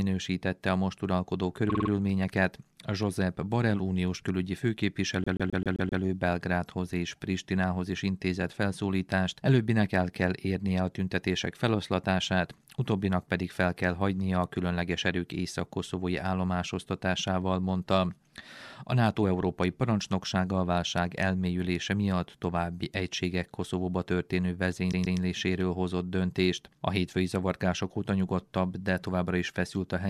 minősítette a most uralkodó körülményeket. Josep Barel uniós külügyi főképviselő Belgrádhoz és Pristinához is intézett felszólítást, előbbinek el kell érnie a tüntetések feloszlatását, utóbbinak pedig fel kell hagynia a különleges erők észak-koszovói állomásosztatásával, mondta. A NATO európai parancsnoksága a válság elmélyülése miatt további egységek Koszovóba történő vezényléséről hozott döntést. A hétfői zavargások óta nyugodtabb, de továbbra is feszült a